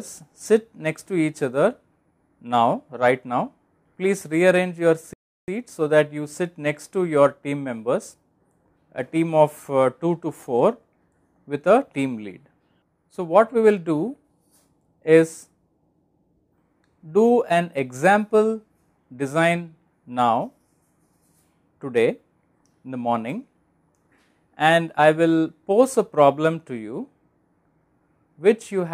sit next to each other now, right now. Please rearrange your seat so that you sit next to your team members, a team of uh, 2 to 4 with a team lead. So, what we will do is do an example design now today in the morning and I will pose a problem to you which you